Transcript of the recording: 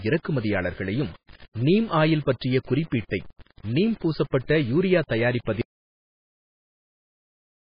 இறக்குமதியாளர்களையும் neem oil பற்றிய குறிப்பீட்டை neem பூசப்பட்ட யூரியா தயாரிப்பதில்